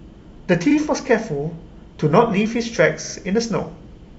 the thief was careful to not leave his tracks in the snow